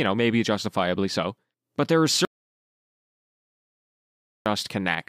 know, maybe justifiably so. But there is certainly just connects